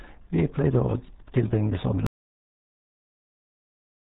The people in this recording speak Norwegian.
Vi pleide å t tilbringe